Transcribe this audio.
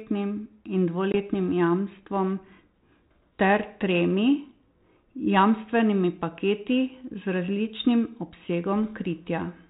in dvoletnim jamstvom ter tremi jamstvenimi paketi z različnim obsegom kritja.